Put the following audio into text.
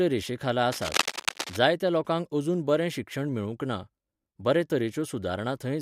रेशेखाला आसात. जाय त्या लोकांक अजून बरें शिक्षण मेळूंक ना, बरे तरेच्यो सुदारणा थंय